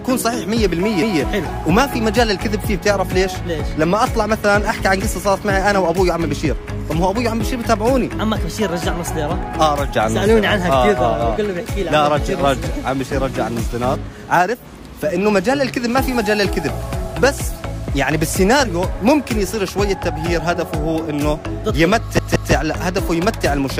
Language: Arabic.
بتكون صحيح 100% حلو وما في مجال للكذب فيه بتعرف ليش؟ ليش؟ لما اطلع مثلا احكي عن قصه صارت معي انا وابوي وعم بشير طب ما هو ابوي وعم بشير بتابعوني عمك بشير رجع نص ليره؟ اه رجع نص سالوني عنها آه كثير آه آه كله لا رجع رجع عم بشير رجع نص دينار عارف؟ فانه مجال الكذب ما في مجال للكذب بس يعني بالسيناريو ممكن يصير شويه تبهير هدفه هو انه يمتع هدفه يمتع المشاهد